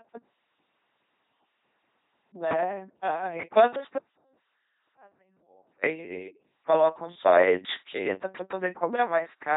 né? Ah, e quantas e colocam só a etiqueta para poder cobrar mais caro,